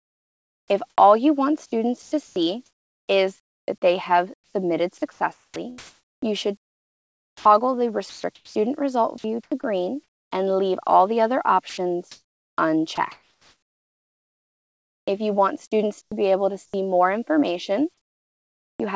If all you want students to see is that they have submitted successfully, you should toggle the restrict student result view to green and leave all the other options unchecked. If you want students to be able to see more information, you have